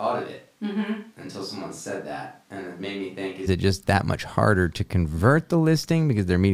of it mm-hmm. until someone said that. And it made me think is it just that much harder to convert the listing because they're meeting